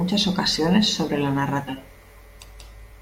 muchas ocasiones sobre la narrativa